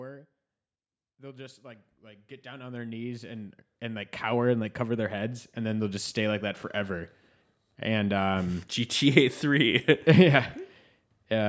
they'll just like like get down on their knees and and like cower and like cover their heads, and then they'll just stay like that forever. And um GTA three, yeah. Yeah,